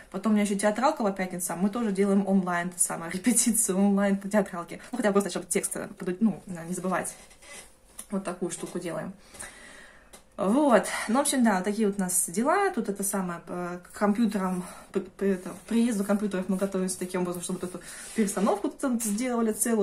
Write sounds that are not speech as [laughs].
Потом у меня еще театралка по пятницам, мы тоже делаем онлайн, то самое, [laughs] репетицию онлайн по театралке. Ну, хотя бы просто, чтобы текст э, ну, э, не забывать. Вот такую штуку делаем. Вот, ну, в общем, да, такие вот у нас дела. Тут это самое, э, к компьютерам, это, к приезду компьютеров мы готовимся таким образом, чтобы эту перестановку там сделали целую.